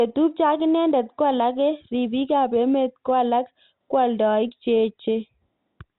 chetubjo ak inendet ko alake ribik ab emet ko alak ko aldaik cheech.